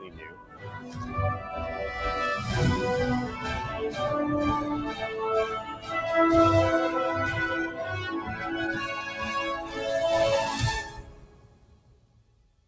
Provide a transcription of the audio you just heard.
new.